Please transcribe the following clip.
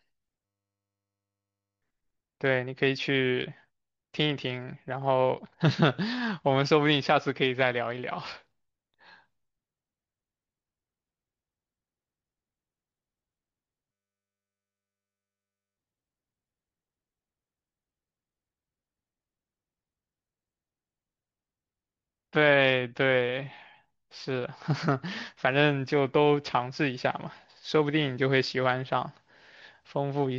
对，你可以去听一听，然后 我们说不定下次可以再聊一聊。对对，是，反正就都尝试一下嘛，说不定你就会喜欢上，丰富一